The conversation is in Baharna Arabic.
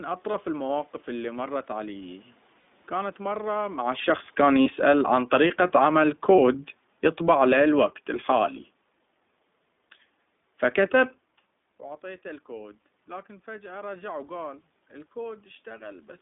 أطرف المواقف اللي مرت عليّ كانت مرة مع شخص كان يسأل عن طريقة عمل "كود يطبع له الوقت الحالي"، فكتب عطيته الكود، لكن فجأة رجع وقال: الكود اشتغل، بس